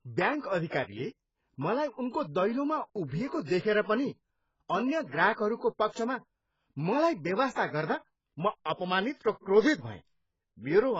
bank अधिकारीले मलाई उनको दैलोमा उभिइएको देखेर पनि अन्य ग्राहकहरूको पक्षमा मलाई बेवास्ता गर्दा म अपमानित र क्रोधित भएँ, मेरो